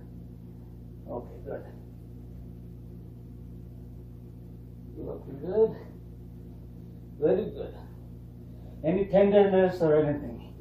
Okay, good. Looking good. Very good. Any tenderness or anything?